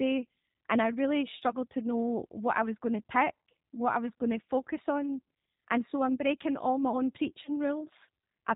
today, and I really struggled to know what I was going to pick, what I was going to focus on. And so, I'm breaking all my own preaching rules. I've